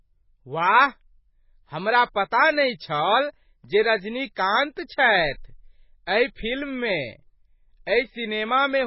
वाह! हमरा पता नहि छल जे रजनीकान्त छथि एहि फिल्ममे । एहि सिनेमामे